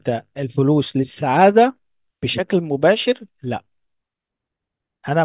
انت الفلوس للسعادة بشكل مباشر لا انا